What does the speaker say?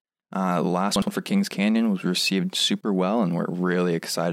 Uh, last one for Kings Canyon was received super well, and we're really excited